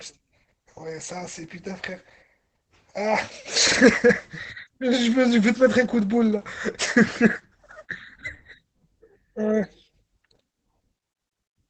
c'est- Ouais, ça, c'est putain, frère. Ah! Je vais, je vais te mettre un coup de boule, là. Ouais.